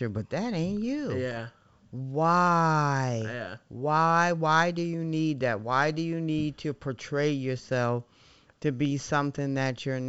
but that ain't you. Yeah. Why? Yeah. Why? Why do you need that? Why do you need to portray yourself to be something that you're